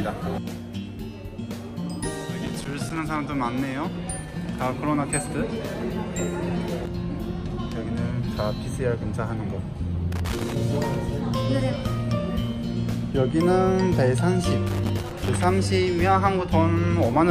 쓰는 사람도 많네요 다 코로나 테스트 여기는 다 PCR 검사하는 거 여기는 130 130이면 한국 돈 5만원도